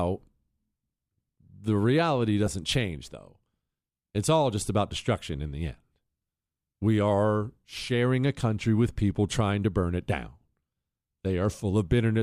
Now, the reality doesn't change, though. It's all just about destruction in the end. We are sharing a country with people trying to burn it down. They are full of bitterness.